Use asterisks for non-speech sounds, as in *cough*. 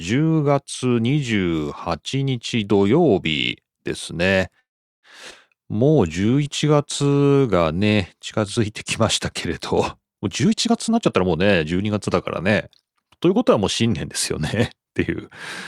10月28日土曜日ですねもう11月がね近づいてきましたけれどもう11月になっちゃったらもうね、12月だからね。ということはもう新年ですよね *laughs* っていう。